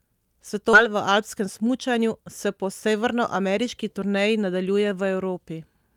Svetovni pokal v alpskem smučanju se po severnoameriški turneji nadaljuje v Evropi.